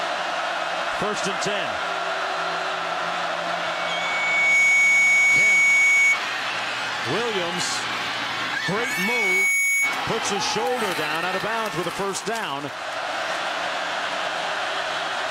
First and 10. Kemp. Williams, great move. Puts his shoulder down out of bounds with a first down.